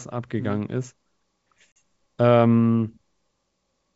abgegangen mhm. ist. Ähm,